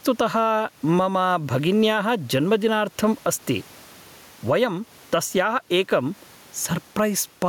वस्तुतः मम भगिन्याः जन्मदिनार्थम् अस्ति वयं तस्याः एकं सर्प्रैस्